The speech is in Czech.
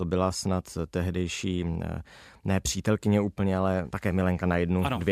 To byla snad tehdejší, eh, ne přítelkyně úplně, ale také milenka na jednu, ano. dvě,